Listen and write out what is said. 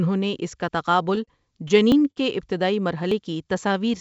انہوں نے اس کا تقابل جنین کے ابتدائی مرحلے کی تصاویر